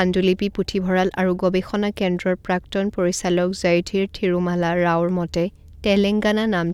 পাণ্ডুলিপি পুথিভঁৰাল আৰু গৱেষণা কেন্দ্ৰৰ প্ৰাক্তন পৰিচালক জয়ধীৰ থিৰুমালা ৰাওৰ মতে, তেলঙ্গাগানা